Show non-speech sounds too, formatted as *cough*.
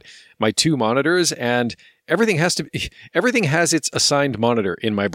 my two monitors, and everything has to be, *laughs* everything has its assigned monitor in my